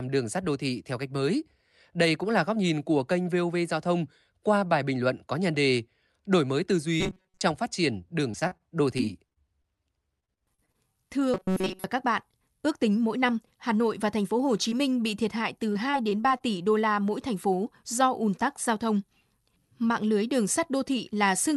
đường sắt đô thị theo cách mới. Đây cũng là góc nhìn của kênh VOV Giao thông qua bài bình luận có nhan đề Đổi mới tư duy trong phát triển đường sắt đô thị. Thưa quý vị và các bạn, Ước tính mỗi năm, Hà Nội và thành phố Hồ Chí Minh bị thiệt hại từ 2 đến 3 tỷ đô la mỗi thành phố do ùn tắc giao thông. Mạng lưới đường sắt đô thị là xương